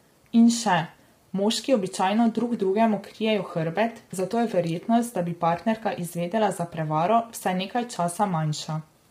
In še, moški običajno drug drugemu krijejo hrbet, zato je verjetnost, da bi partnerka izvedela za prevaro, vsaj nekaj časa manjša.